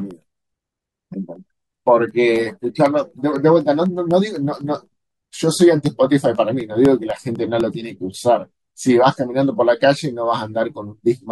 sonido. ¿entendés? Porque escucharlo, de, de vuelta, no, no, no digo, no, no, yo soy anti Spotify para mí, no digo que la gente no lo tiene que usar. Si vas caminando por la calle no vas a andar con un Discman